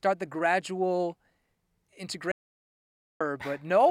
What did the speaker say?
start the gradual integration her, but nope.